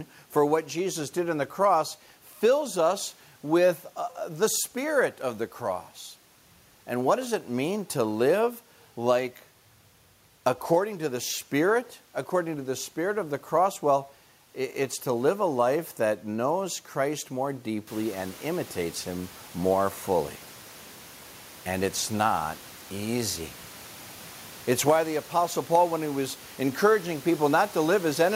for what Jesus did on the cross fills us with uh, the spirit of the cross. And what does it mean to live like according to the spirit, according to the spirit of the cross? Well, it's to live a life that knows Christ more deeply and imitates him more fully. And it's not easy. It's why the Apostle Paul, when he was encouraging people not to live as